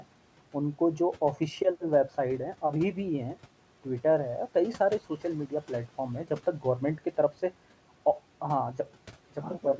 उनको जो official website है अभी भी है ट्विटर है कई सारे सोशल मीडिया प्लेटफॉर्म है जब तक गवर्नमेंट की तरफ से औ- हाँ जब जब तक गवर्नमेंट